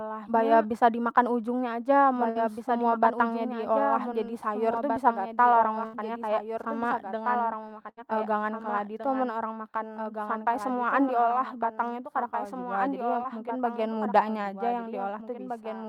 diolahnya baya bisa dimakan ujung nya aja mun semua batangnya di olah jadi sayur tu bisa gatal orang memakannya kaya sama dengan gangan keladi tu amun orang makan sampai semuaan diolah batangnya tu kada kawa jua jadi mungkin bagian muda nya aja yang diolah tu bisa.